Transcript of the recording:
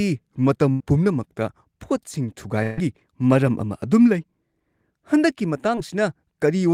ꯃꯇꯝ ꯄꯨꯝꯅꯃꯛꯇ ꯄꯣꯠꯁꯤꯡ ꯊꯨꯒꯥꯏꯕꯒꯤ ꯃꯔꯝ ꯑꯃ ꯑꯗꯨꯝ ꯂꯩ ꯫ ꯍꯟꯗꯛꯀꯤ ꯃꯇꯥꯡꯁꯤꯅ ꯀꯔꯤ